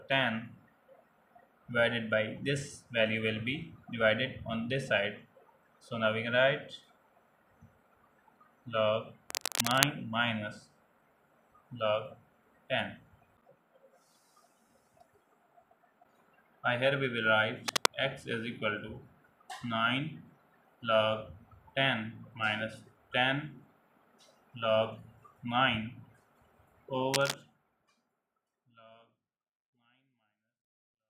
10 divided by this value will be divided on this side. So now we can write log 9 minus log 10. I here we will write x is equal to 9 log 10 minus 10 log 9 over log 9 minus